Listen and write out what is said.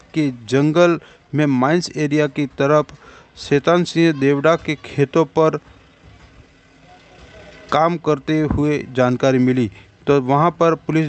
के जंगल में mines area की तरफ शैतान सिंह देवड़ा के खेतों पर काम करते हुए जानकारी मिली तो वहां पर पुलिस